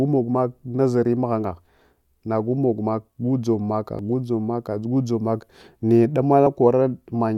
gumok mak nazari mahan’ngaha nagu mokmak nagu dzommakah naya ɗamala kwara manya